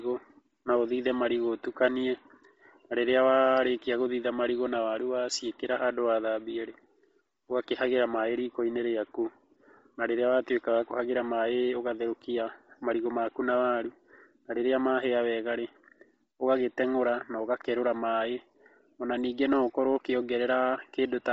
no ũthithe marigũ ũtukanie, na rĩrĩa warĩkia gũthitha marigũ na waru waciĩkĩra handũ wathambia rĩ, ũgakĩhagĩra maĩ riko-inĩ rĩaku. Na rĩrĩa watuĩka wa kũhagĩra maĩ ũgatherũkia marigũ maku na waru na rĩrĩa mahĩa wega rĩ, ũgagĩtengũra na ũgakerũra maĩ. Ona ningĩ no ũkorũo ũkĩongerera kĩndũ